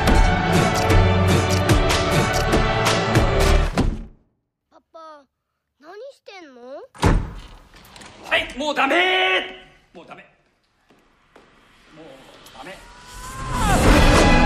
何してんのはいもうダメもうダメもうダメ